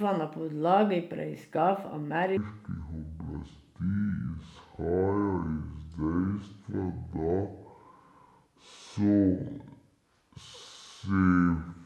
na podlagi preiskav ameriških oblasti izhaja iz dejstva, da so si